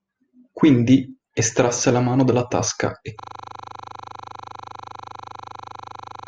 Quindi estrasse la mano dalla tasca e